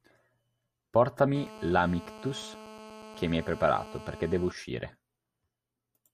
Portami l"'amictus" che mi hai preparato, perché devo uscire.